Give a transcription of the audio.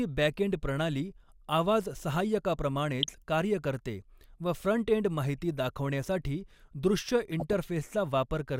backend प्रणाली आवाज सहाय्यकाप्रमाणेच कार्य करते व फ्रंटएन्ड माहिती दाखवण्यासाठी दृश्य इंटरफेसचा वापर